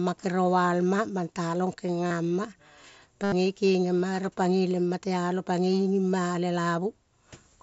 kere wal ma, mang talong kenga ma pagoi kege ma ere pagoi le ma, tialong pagoi igima ah lelavu